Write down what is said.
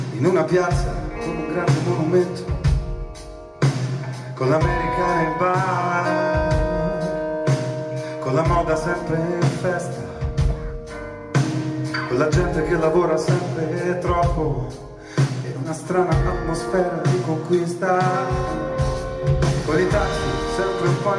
in una piazza con un grande monumento, con l'America in bar, con la moda sempre in festa, con la gente che lavora sempre troppo e una strana atmosfera di conquista, con i taxi sempre un po'